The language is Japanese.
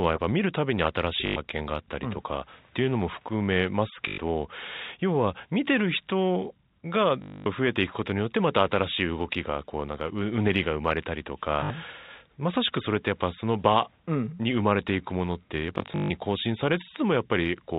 はやっぱ見るたびに新し発見があったりとかっていうのも含めますけど、要は見てる人がどどん増えていくことによってまた新しい動きがこうなんかうねりが生まれたりとか、はい、まさしくそれってやっぱその場に生まれていくものってやっぱ常に更新されつつもやっぱりこ